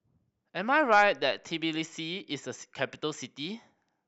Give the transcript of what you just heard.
am I right that Tbilisi is a capital city